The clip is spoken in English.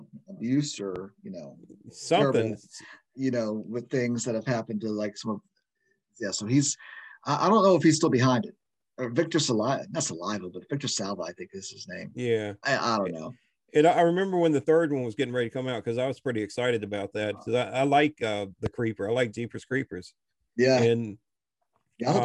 abuse or you know something, terrible, you know, with things that have happened to like some of, yeah. So he's, I, I don't know if he's still behind it. Victor Saliva, not Saliva, but Victor Salva, I think is his name. Yeah. I, I don't know. And I remember when the third one was getting ready to come out because I was pretty excited about that. Uh-huh. I, I, like uh, the Creeper. I like Jeepers Creepers. Yeah. And yeah, I thought uh,